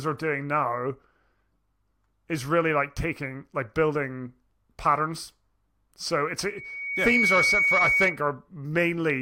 are doing now is really like taking like building patterns. So it's a, yeah. themes are set for I think are mainly